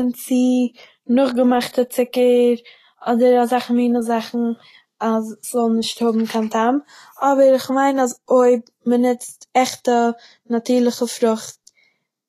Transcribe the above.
צו נאכגעמאכטע צוקער אדער אזעכע מינע זאכן אז ס'זאל נישט האבן קיין טעם אבער איך מיין אז אויב מ'נוצט עכטע נארטירליכע פרוכט